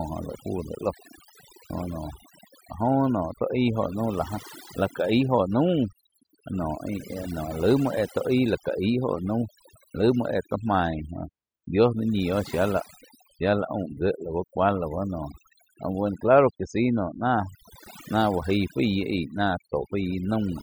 joh laig fu laih lóh jho noh áh jo tó aíh jho naum láh jain lá ká aí óho naum laum muo éh tó aih cá aig óho naum laih muoh éh tó main dios naíh ñi oh shía lah, shia la aum gié lau cuá lau noh áh bue claro que si náh uh gaí faí aíh náh tóh fái naum